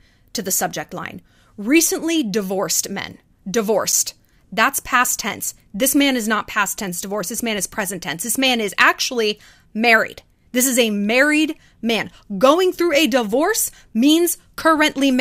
to the subject line. Recently divorced men. Divorced. That's past tense. This man is not past tense divorce. This man is present tense. This man is actually married. This is a married man. Going through a divorce means currently